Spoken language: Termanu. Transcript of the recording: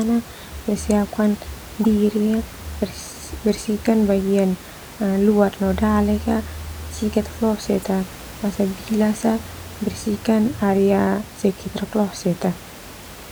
ah, persiapkan diri ah, bersi- bersihkan bagian luar ah no dalek ah sikat kloset basa bilas ah, bersihkan area sekitar kloset.